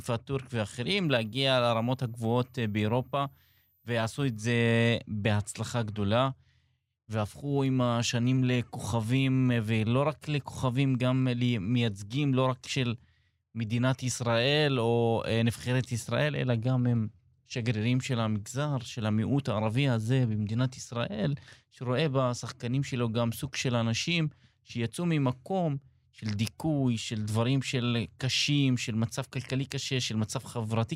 ריפה טורק ואחרים להגיע לרמות הגבוהות אה, באירופה, ועשו את זה בהצלחה גדולה, והפכו עם השנים לכוכבים, אה, ולא רק לכוכבים, גם מייצגים לא רק של מדינת ישראל או אה, נבחרת ישראל, אלא גם הם שגרירים של המגזר, של המיעוט הערבי הזה במדינת ישראל, שרואה בשחקנים שלו גם סוג של אנשים שיצאו ממקום של דיכוי, של דברים של קשים, של מצב כלכלי קשה, של מצב חברתי